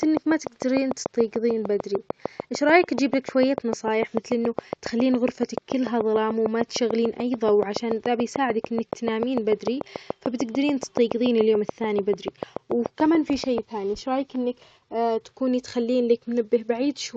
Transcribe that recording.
الاستيقاظ مبكرًا، بس جرب تنظم وقتك شوي. حاول تروح النوم في وقت ثابت كل يوم، وتجنب الأشياء اللي ممكن تأثر على